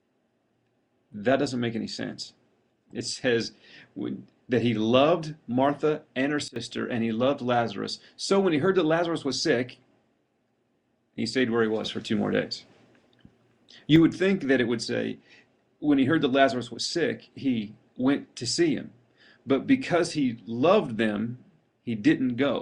That doesn't make any sense. It says that he loved Martha and her sister, and he loved Lazarus. So when he heard that Lazarus was sick, he stayed where he was for two more days. You would think that it would say, when he heard that Lazarus was sick, he went to see him. But because he loved them, he didn't go.